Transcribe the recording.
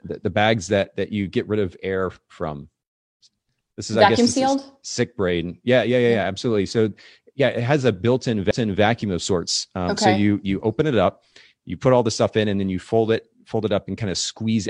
the, the, bags that, that you get rid of air from. This is, Vacuum I guess, sealed? sick brain. Yeah, yeah, yeah, yeah, absolutely. So yeah, it has a built-in vacuum of sorts. Um, okay. So you you open it up, you put all the stuff in, and then you fold it fold it up and kind of squeeze